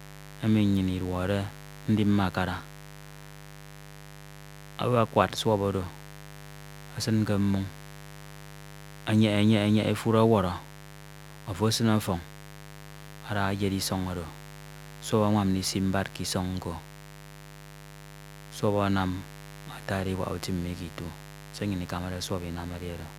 emi nnyin emi nnyin iduskde ndim mmakara owu ikwakwad suọp oro esin ke mmoñ enyeñe enyeñe enyeñe efud ọwọrọ afo esin ọfọñ ada eyed isọñ oro suọp anwam ndisi mbad kisọñ nko, suọp anam ata ediwak utim ono nnyin mi kitu se nnyin ikamade suọp inam edi oro.